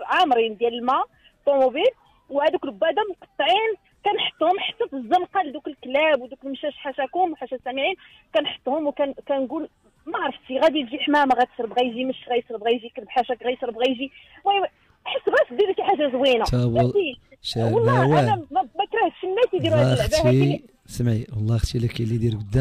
عامرين ديال الماء الطوموبيل وهذوك الباده مقطعين كنحطهم حتى في الزنقه لدوك الكلاب ودوك المشاش حاشاكم وحاشا السامعين كنحطهم وكنقول ما عرفتي غادي تجي حمامه غتشرب غيجي مش غيشرب غيجي كرب حاشاك غيشرب غيجي المهم حسبات دير شي حاجه زوينه شارع والله انا ما الناس يديروا هذه اللعبه هذه سمعي والله اختي لك اللي يدير قدام